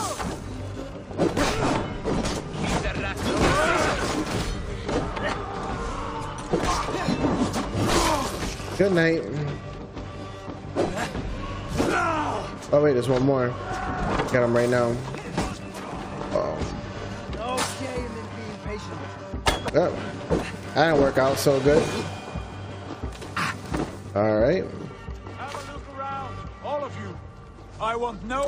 Good night. Oh wait, there's one more. Got him right now. oh. Okay, and then being patient. That didn't work out so good. All right. Have a look around, all of you. I want no